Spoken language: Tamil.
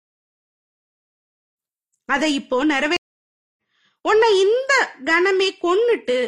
நீயும் நானும் சபதம் பண்ணியிருக்கோம் அதை இப்போ நிறைவேற்ற உன்னை இந்த கணமே கொன்னுட்டு